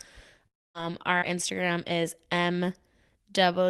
Um, our Instagram is MW